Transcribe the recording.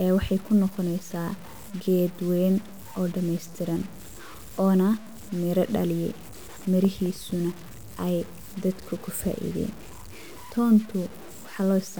wexey kunoqoneysa ged ween oo damestiran ona miro dhaliye mirahisuna ay dadka kufaiden, toontu waxa